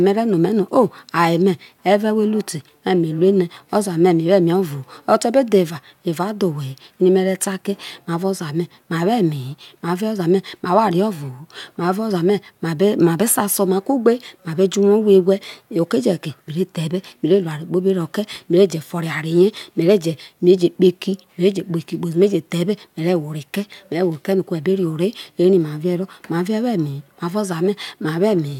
me re no ome no o aye me eve wo lu te? Me me na oza me me wo eme ovoho ote dhera era odho owhe heere me re ta kie maro oza me ma wo eme he, ma vo oza me ma wo oware ovo ho mavo oza me ma be sasa oma kugbe ma be jo uwo gwe ewe oke je ke mere the ebe, mere iueware kpobi ero ke je fo ro eware ye, me re je kpo eki, me je kpe eki kpo zi no me the ebe mere je wo ore ke me re wo ore ke me re wo ore ke ino ko we be re ore? Tre marie oro marie owo emehe mavo oza me ma wo emehe.